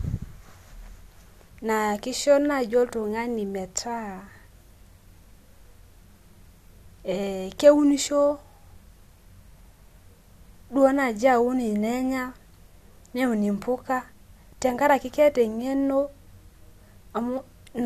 naa kisho naaji oltung'ani metaa keunisho duo naaji aun ilnyanya neun impuka tengaraki keeta eng'eno